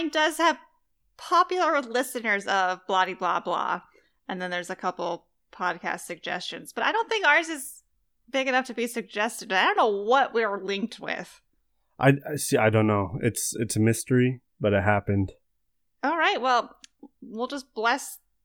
does have popular listeners of blah blah blah, and then there's a couple podcast suggestions, but I don't think ours is big enough to be suggested. I don't know what we are linked with. I, I see. I don't know. It's it's a mystery, but it happened. All right. Well, we'll just bless,